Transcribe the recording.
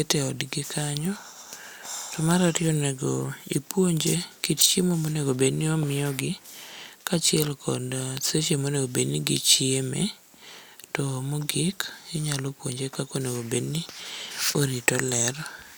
e odgi kanyo. To mar ariyo onego ipuonje kit chiemo monegobed ni omiyogi kaachiel kod seche monegobed ni gichieme to mogik inyalo puonje kaka onego bedni orito ler.